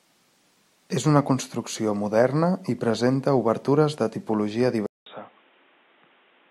És una construcció moderna i presenta obertures de tipologia diversa.